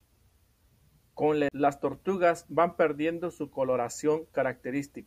Con la las tortugas van perdiendo su coloración característica.